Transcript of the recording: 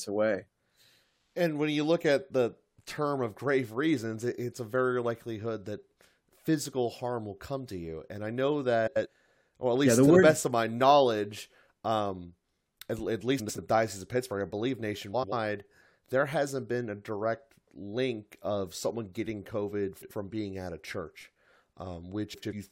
away and when you look at the term of grave reasons, it, it's a very likelihood that physical harm will come to you. And I know that, or well, at least yeah, the to word... the best of my knowledge, um, at, at, least in the Diocese of Pittsburgh, I believe nationwide, there hasn't been a direct link of someone getting COVID from being at a church. Um, which, if you